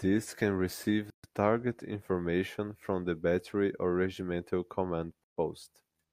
This can receive target information from the battery or regimental command post.